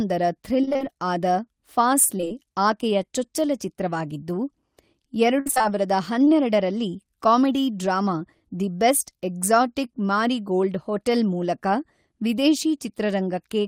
thriller ಆದ ಫಾಸ್ಲೇ ಆಕೆಯ ಚೊಚ್ಚಲ ಚಿತ್ರವಾಗಿದ್ದು, ಎರಡು ಸಾವಿರದ ಹನ್ನೆರಡರಲ್ಲಿ comedy drama The Best Exotic Marigold Hotel ಮೂಲಕ ವಿದೇಶಿ ಚಿತ್ರರಂಗಕ್ಕೆ